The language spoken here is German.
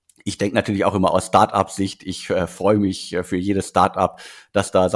ich denke natürlich auch immer aus Start-up-Sicht. Ich äh, freue mich äh, für jedes Start-up, das da